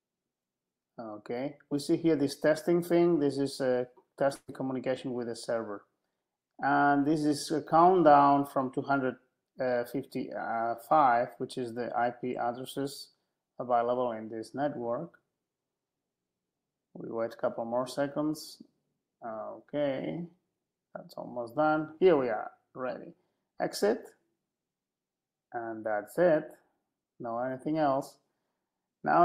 Okay, we see here this testing thing. This is a testing communication with the server. And this is a countdown from 255, which is the IP addresses available in this network. We wait a couple more seconds. Okay, that's almost done. Here we are, ready. Exit, and that's it. No anything else now